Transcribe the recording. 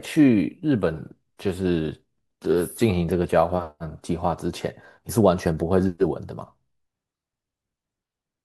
去日本就是呃进行这个交换计划之前，你是完全不会日文的嘛？